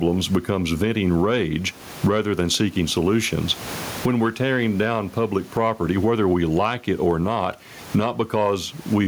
becomes venting rage rather than seeking solutions. When we're tearing down public property, whether we like it or not, not because we've